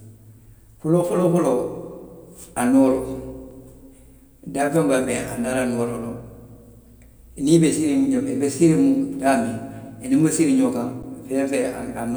foloo foloo foloo a nooroo daafeŋ woo daafeŋ aniŋ a la nooroo loŋ niŋ i be siiriŋ i be siiriŋ daamiŋ i niŋ miŋ be siiriŋ ñoo kaŋ